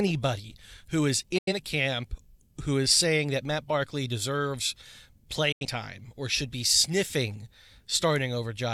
anybody who is in the camp who is saying that Matt Barkley deserves playing time or should be sniffing starting over Josh